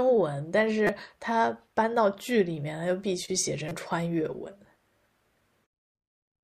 文，但是它搬到剧里面，它又必须写成穿越文。